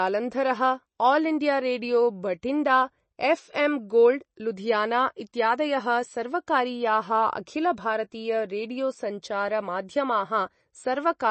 जालन्धरः, All India Radio Bathinda, FM Gold Ludhiana इत्यादयः सर्वकारीयाः अखिल भारतीय रेडियो सञ्चार माध्यमाः, सर्वकारेण